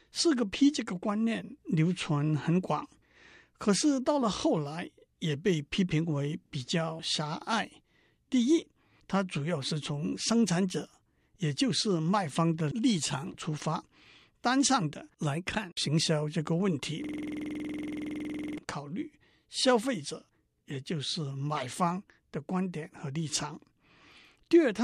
四个 P 这个观念流传很广，可是到了后来也被批评为比较狭隘。第一，它主要是从生产者，也就是卖方的立场出发，单上的来看，行销这个问题考虑消费者，也就是买方的观点和立场。第二，它